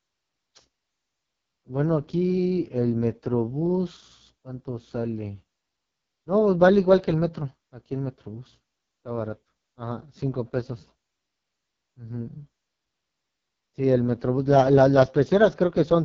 Bueno, aquí el Metrobús, ¿cuánto sale? No, pues vale igual que el metro. Aquí el Metrobús. Está barato. Ajá, cinco pesos. Ujú. Sí, el Metrobús. la- la- las peceras creo que son